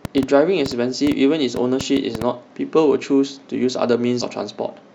if driving is expensive even if ownership is not people will choose to use other means of transport